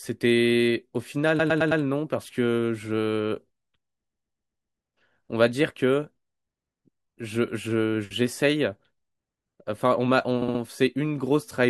c'était au final non parce que je, on va dire que je, je, j'essaye. Enfin, on m'a, on, c'est une grosse trahison,